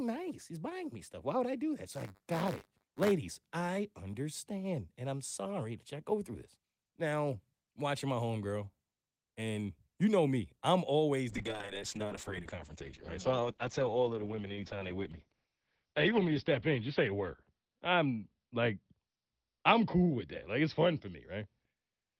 nice. He's buying me stuff. Why would I do that? So I got it. Ladies, I understand. And I'm sorry that y'all go through this. Now, watching my homegirl, and you know me, I'm always the guy that's not afraid of confrontation, right? Mm-hmm. So I, I tell all of the women anytime they with me, hey, you want me to step in, just say the word. I'm like, I'm cool with that. Like, it's fun for me, right?